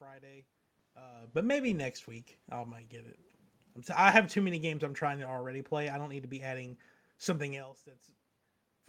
Friday. Uh, but maybe next week I might get it. I'm t- I have too many games I'm trying to already play. I don't need to be adding something else that's